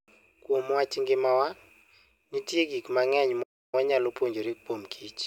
Kuom wach ngimawa, nitie gik mang'eny mwanyalo puonjore kuom kich.